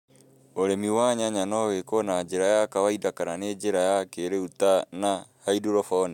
ũrĩmi wa nyanya no wĩkũo na njĩra ya kawainda kana na njĩra ya kĩĩriũ ta na haindorobonĩki